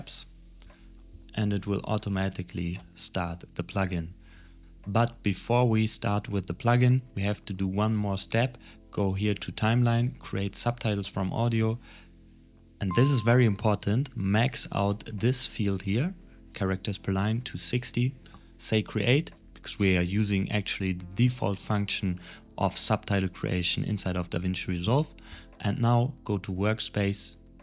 caps and it will automatically start the plugin. But before we start with the plugin, we have to do one more step. Go here to timeline, create subtitles from audio. And this is very important. Max out this field here, characters per line to 60. Say create, because we are using actually the default function of subtitle creation inside of DaVinci Resolve. And now go to workspace,